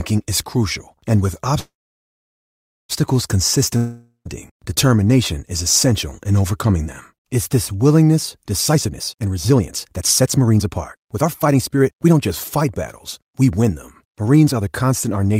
is crucial, and with obstacles consistently impending, determination is essential in overcoming them. It's this willingness, decisiveness, and resilience that sets Marines apart. With our fighting spirit, we don't just fight battles, we win them. Marines are the constant our nation